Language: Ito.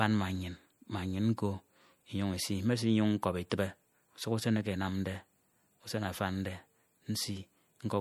afan ma nnyi mak nnyin Iko lnyuñ isi, mesinyuñ nkọbi eti usuk usen eke enamde usen afande nsi